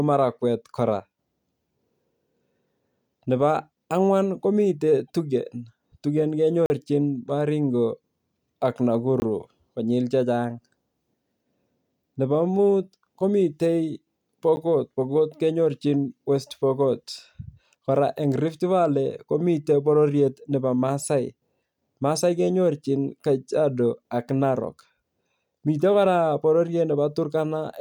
Marakwet kora. Nebo angwan komite Tugen. Tugen kenyorchin Baringo ak Nakuru konyil chechang. Nebomut komitei Pokot. Pokot kenyorchin West Pokot. Kora eng Rift Valley komite bororiet nebo Maasai. Maasai kenyorchin Kajiado ak Narok. Mite kora bororoit nebo Turkana